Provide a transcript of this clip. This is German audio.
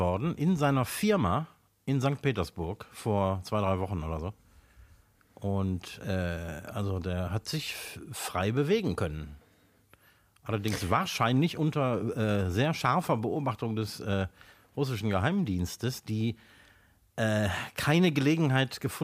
worden in seiner Firma in Sankt Petersburg vor zwei, drei Wochen oder so. Und äh, also der hat sich frei bewegen können. Allerdings wahrscheinlich unter äh, sehr scharfer Beobachtung des äh, russischen Geheimdienstes, die äh, keine Gelegenheit gefunden